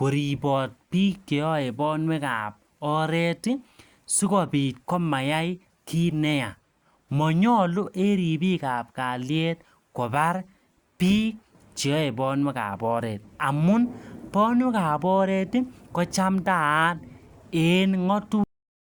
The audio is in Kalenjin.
koribot biik cheyoe bonwek ab oret ii sikopit komayai kit neya monyolu en ribikab kalyet kobar biik cheyoe bonwek ab oret amun bonwek ab oret kochamndaat en ng'otutik ab